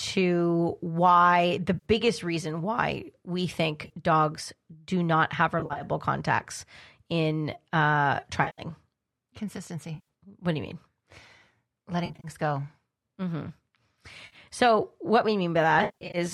into why the biggest reason why we think dogs do not have reliable contacts in uh, trialing. Consistency. What do you mean? Letting things go. Mm-hmm. So, what we mean by that is